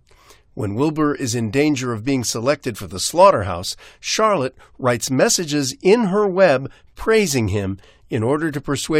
When Wilbur is in danger of being selected for the slaughterhouse, Charlotte writes messages in her web praising him in order to persuade